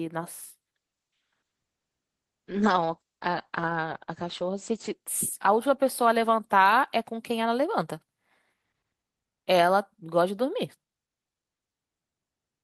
nossa. Não, a, a, a cachorra, se te- se a última pessoa a levantar é com quem ela levanta. Ela gosta de dormir.